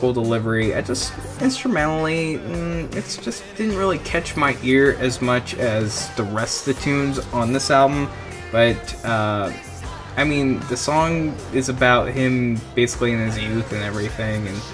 delivery. I just instrumentally, it mm, it's just didn't really catch my ear as much as the rest of the tunes on this album. But uh, I mean, the song is about him basically in his youth and everything, and